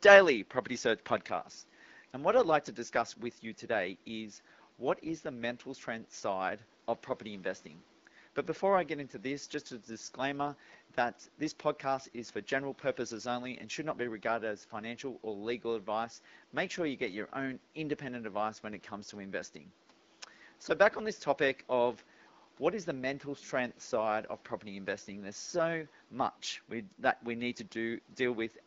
Daily Property Search Podcast. And what I'd like to discuss with you today is what is the mental strength side of property investing? But before I get into this, just a disclaimer that this podcast is for general purposes only and should not be regarded as financial or legal advice. Make sure you get your own independent advice when it comes to investing. So, back on this topic of what is the mental strength side of property investing? There's so much we, that we need to do deal with